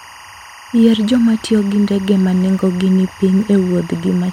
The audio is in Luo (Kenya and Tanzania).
Yier joma tiyo gi ndege ma nengogi ni piny e wuodhgi